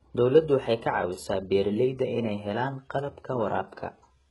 Dawladdu waxay ka caawisaa beeralayda inay helaan qalabka waraabka.